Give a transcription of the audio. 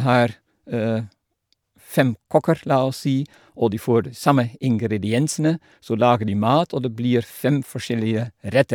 har fem kokker, la oss si, og de får samme ingrediensene, så lager de mat, og det blir fem forskjellige retter.